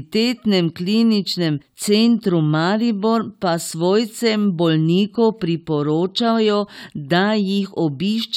kliničnem centru Maribor pa svojcem bolnikov priporočajo, da jih obiščeta